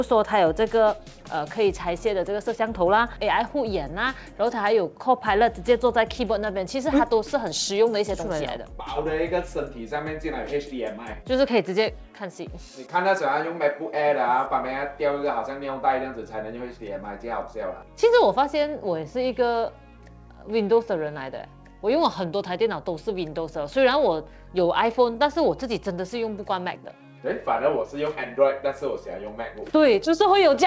说它有这个呃可以拆卸的这个摄像头啦，AI 护眼啦，然后它还有 Copilot 直接坐在 keyboard 那边，其实它都是很实用的一些东西来的。薄的一个身体上面进来有 HDMI，就是可以直接看戏。你看它怎样用 MacBook Air 的啊，人家吊一个好像尿袋一样。才能用 C M I，真好笑了。其实我发现我也是一个 Windows 的人来的，我用了很多台电脑都是 Windows，虽然我有 iPhone，但是我自己真的是用不惯 Mac 的。对，反而我是用 Android，但是我喜欢用 Mac。对，就是会有这